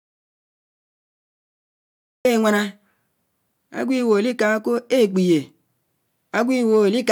énwáná ágwò ibòhò di kaa kò kè ékpiyé, ágwò i bóhó é li ka